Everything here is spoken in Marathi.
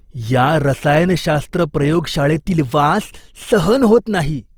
या रसायनशास्त्र प्रयोगशाळेतील वास सहन होत नाही.